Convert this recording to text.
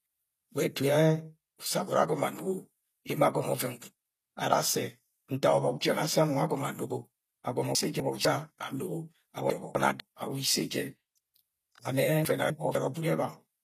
Wa ẹtuẹ usagọrọ agọmọ anugo. Emo agọmọ ọvẹn gwud ara assẹ ntak ọbọk jẹng ashi agọmọ anọbọ. Agọmọ ọbọk isẹ ja anobo abọni adọbọ awa ise je. Wa nẹ ọvẹn ayọrọ ebanga